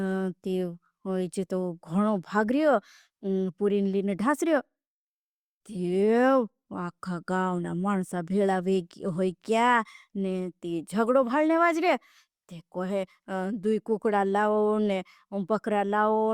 पुरिया पुरिया पुरिया पुरि मणस भेला होई क्या? जग्डो भाडने मा जुरद, ते कोहे दू कुकरा लाओ ने औं पकरा लाओ,